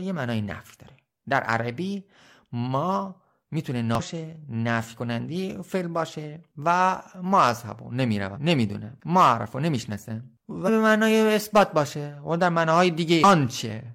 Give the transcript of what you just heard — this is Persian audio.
یه معنای نفی داره در عربی ما میتونه نافیه باشه نفی کنندی فعل باشه و ما اذهبو نمیروم نمیدونم ما عرفو نمیشناسم و به معنای اثبات باشه و در معناهای دیگه آنچه